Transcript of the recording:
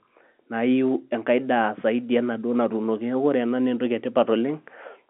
naaiu enkae daa saidi enaduo nutuunie. Ore ena naa entoki etipat oleng'